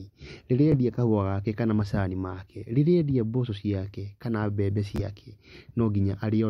rĩrĩa endia kahũa gake kana macani make rĩrĩa endia mboco ciake kana mbembe ciake, no nginya